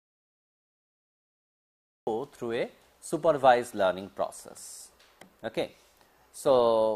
the go through a supervised learning process. Okay. So,